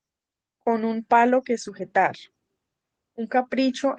con un palo que sujetar. Un capricho